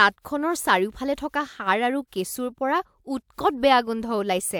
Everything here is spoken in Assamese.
ছাদখনৰ চাৰিওফালে থকা সাৰ আৰু কেঁচুৰ পৰা উৎকট বেয়া গোন্ধ ওলাইছে